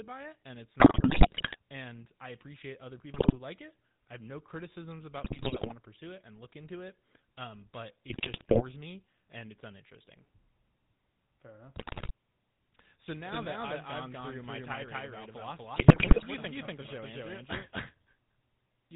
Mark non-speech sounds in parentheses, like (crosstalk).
by it, and it's not for me and I appreciate other people who like it. I have no criticisms about people that want to pursue it and look into it, um, but it just bores me and it's uninteresting. Fair enough. So now enough. that I've gone through my tirade about philosophy, what did you think about the show, Andrew? (laughs) you